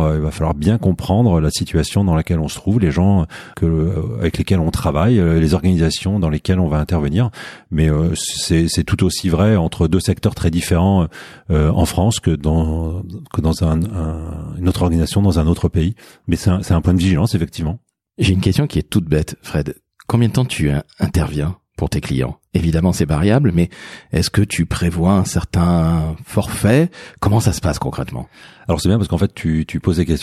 il va falloir bien comprendre la situation dans laquelle on se trouve, les gens que, euh, avec lesquels on travaille, euh, les organisations dans lesquelles on va intervenir. Mais euh, c'est tout aussi vrai entre deux secteurs très différents en France que dans, dans une autre organisation, dans un autre pays. Mais c'est un, un point de vigilance, effectivement. J'ai une question qui est toute bête, Fred. Combien de temps tu interviens pour tes clients Évidemment, c'est variable, mais est-ce que tu prévois un certain forfait Comment ça se passe concrètement Alors c'est bien parce qu'en fait, tu, tu poses des questions,